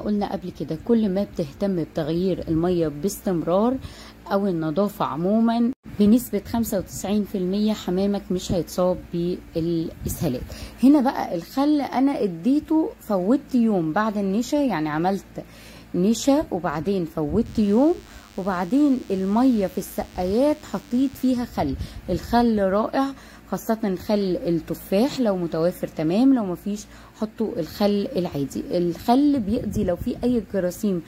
قلنا قبل كده كل ما بتهتم بتغيير الميه باستمرار او النظافه عموما بنسبة 95% حمامك مش هيتصاب بالإسهالات هنا بقى الخل أنا اديته فوت يوم بعد النشا يعني عملت نشا وبعدين فوت يوم وبعدين المية في السقايات حطيت فيها خل الخل رائع خاصة خل التفاح لو متوافر تمام لو مفيش حطوا الخل العادي الخل بيقضي لو في اي جراثيم